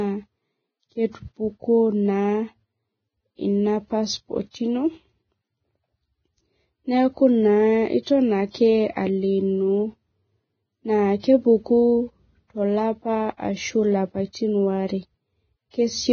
ketupukuo naa ina passport ino neaku iton aake aleeno na kepuku tolapa ashu lapatin aare kesioki